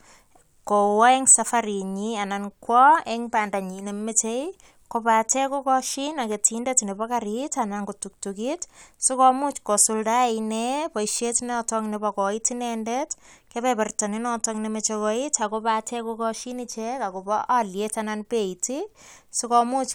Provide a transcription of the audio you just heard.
kowo eng safarinyin anan kwo eng bandanyin nemochei kobate kokashin ak ketindet nebo kariit anan tuktukit sikomuch kosuldae inee boishet noto nebo koiit inendet kebeberta nenoto nemoche koit akobate kokoshin ichek akobo aliyet anan beit sikomuch